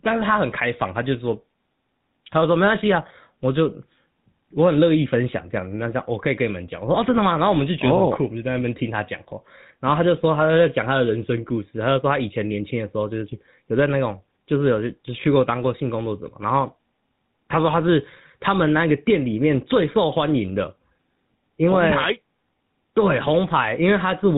但是他很开放，他就说。他就说没关系啊，我就我很乐意分享这样。你们像我可以跟你们讲，我说哦真的吗？然后我们就觉得很酷，我们就在那边听他讲话。然后他就说他在讲他的人生故事，他就说他以前年轻的时候就是去有在那种就是有就去过当过性工作者嘛。然后他说他是他们那个店里面最受欢迎的，因为对红牌，因为他是唯